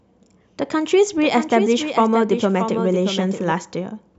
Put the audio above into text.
the countries reestablished formal diplomatic relations last year